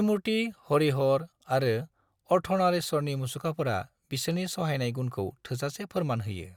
त्रिमूर्ति, हरिहर आरो अर्धनारीश्वरनि मुसुखाफोरा बिसोरनि सहायनाय गुनखौ थोजासे फोरमान होयो।